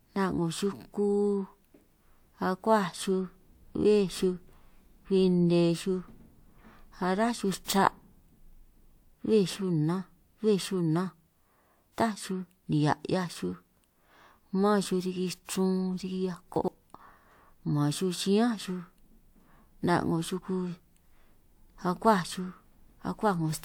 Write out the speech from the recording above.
'na' 'ngo xuku, akuaj xuj béj xuj bin nne xuj, ará xuj chra', béj xuj nnanj béj xuj nnanj, taá xuj nihia' 'hiaj xuj mán xuj riki chrun riki hiako', man xuj xiñánj xuj 'na' 'ngo xuku akuaj xuj, akuaj 'ngo